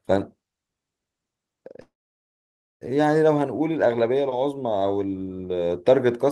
يعني لو هنقول الأغلبية العظمى أو التارجت